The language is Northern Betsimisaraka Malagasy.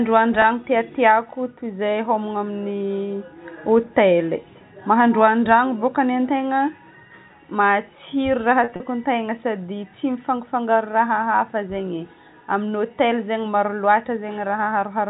andrano ty tiako toy izay homagna amin'ny hotely. Mahandro andrano bokany antegna matsiro raha atokon-tegna sady tsy mifangafangaro raha hafa zegny e. Amin'ny hotely zegny maro loatra raha aharoharon-jare